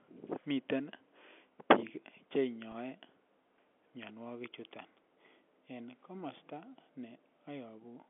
miten bik cheinyoe mianwagik chuton en komasta neyeabu